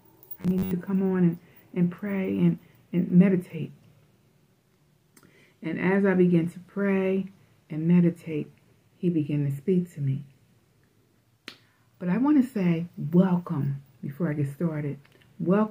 I need you to come on and, and pray and, and meditate. And as I began to pray and meditate, he began to speak to me. But I want to say welcome before I get started. Welcome,